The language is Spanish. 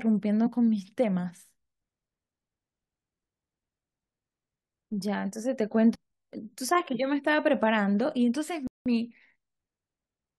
interrumpiendo con mis temas. Ya, entonces te cuento Tú sabes que yo me estaba preparando y entonces mi, a